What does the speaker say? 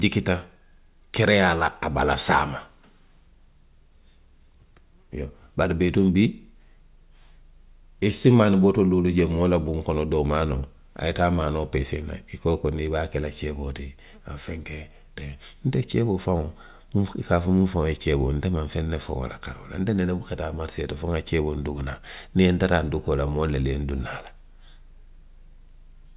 njikita kereyaa la a bala. saama iyoo bari bituŋ. bii. i si maani bootoo doolu je moo la buŋo kono. doo maanoo, a ye taa maanoo peesee naŋ, i ko. i ko niŋ. i be a ke la ceeboo ti, a ka fenke teŋ. a ka fenke tew. Nte ceeboo faŋo. uŋ, i ka a fo muŋ faŋo ye ceeboo, nte maŋ feŋ ne fo wo la karoo la. Nte nene buka taa marisee to fo nŋa ceeboo ndugu naŋ. Niŋ i ye ntara a ndugoo la, moolu lelu ye nduŋ naŋ a la.